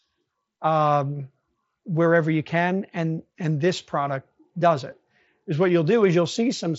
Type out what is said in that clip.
um, wherever you can. And, and this product does it. Is what you'll do is you'll see some